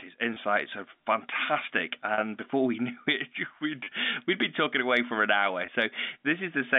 His insights are fantastic. And before we knew it, we'd, we'd been talking away for an hour. So, this is the